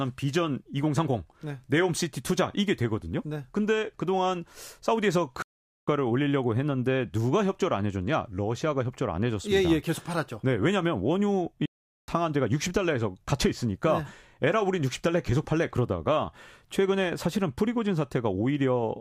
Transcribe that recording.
비전 2030 네. 네옴시티 투자 이게 되거든요. 네. 근데 그동안 사우디에서 그렇게 유가를 올리려고 했는데 누가 협조를 안 해줬냐? 러시아가 협조를 안 해줬습니다. 예, 예, 계속 팔았죠. 네, 왜냐하면 원유 이 상한제가 60달러에서 갇혀 있으니까 네. 에라 우린 60달러 계속 팔래 그러다가 최근에 사실은 프리고진 사태가 오히려